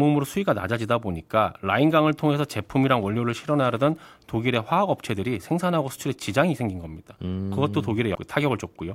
가뭄으로 수위가 낮아지다 보니까 라인강을 통해서 제품이랑 원료를 실어나르던 독일의 화학 업체들이 생산하고 수출에 지장이 생긴 겁니다. 음. 그것도 독일의 줬고 타격을 줬고요.